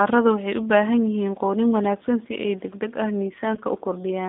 waxay u baahan yihiin quudin wanaagsan si ay si degdeg ah miisaanka u kordhiyaan.